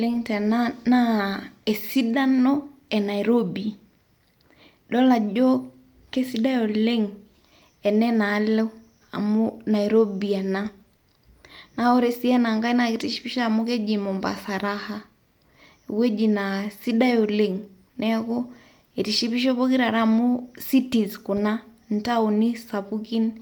oleng' tena naaa esidano enairobi, idol ajoo kesidai oleng' ene nealo amuu Nairobi ena, naa ore si ana nkae naa keitishipisho amuu keji Mombasa raha eweji naa sidai olen'g naaku eitishipisho pokira are amuu cities kuna ntaoni sapukin